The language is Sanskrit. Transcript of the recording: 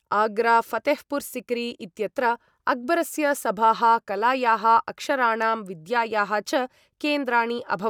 आग्रा, फतेहपुर् सिक्री इत्यत्र अक्बरस्य सभाः कलायाः, अक्षराणां, विद्यायाः च केन्द्राणि अभवन्।